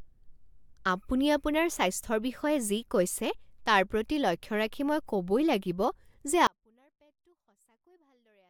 আপুনি আপোনাৰ স্বাস্থ্যৰ বিষয়ে যি কৈছে তাৰ প্ৰতি লক্ষ্য ৰাখি মই ক'বই লাগিব যে